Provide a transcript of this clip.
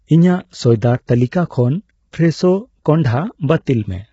ᱤᱧᱟᱜ ᱥᱚᱭᱫᱟ ᱛᱟᱹᱞᱤᱠᱟ ᱠᱷᱚᱱ ᱯᱷᱨᱮᱥᱷᱳ ᱠᱚᱱᱰᱦᱟ ᱵᱟᱹᱛᱤᱞ ᱢᱮ ᱾